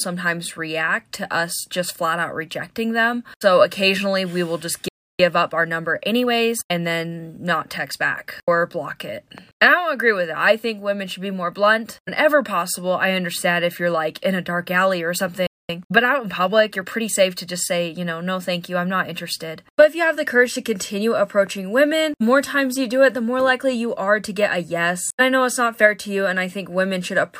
sometimes react to us just flat out rejecting them. So occasionally we will just give up our number anyways and then not text back or block it. And I don't agree with it. I think women should be more blunt whenever possible. I understand if you're like in a dark alley or something. But out in public, you're pretty safe to just say, you know, no thank you, I'm not interested. But if you have the courage to continue approaching women, more times you do it, the more likely you are to get a yes. I know it's not fair to you, and I think women should